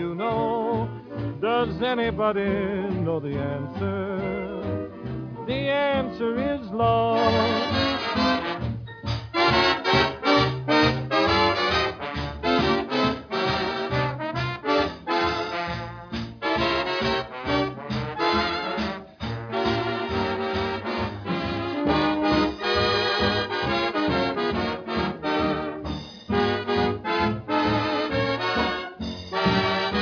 you know? Does anybody know the answer? The answer is love.